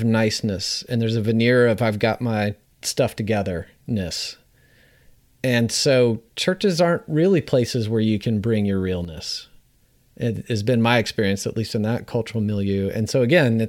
niceness, and there's a veneer of I've got my stuff togetherness and so churches aren't really places where you can bring your realness. It has been my experience, at least in that cultural milieu. And so again,